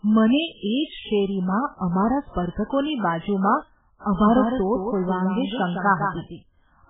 મને એ જ શેરીમાં અમારા સ્પર્ધકોની બાજુમાં અમારો સ્ટોર ખોલવા અંગે શંકા હતી